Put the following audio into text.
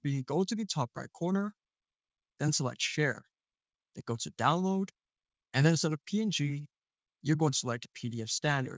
happy, go to the top right corner, then select share. Then go to download, and then instead of PNG, you're going to select PDF standard,